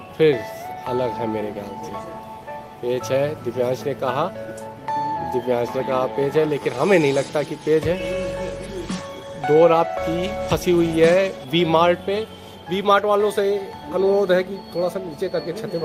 फिर अलग है मेरे ख्याल से पेज है दिव्यांश ने कहा दिव्यांश ने कहा पेज है लेकिन हमें नहीं लगता कि पेज है डोर आपकी फंसी हुई है वी मार्ट पे वी मार्ट वालों से अनुरोध है कि थोड़ा सा नीचे करके छतें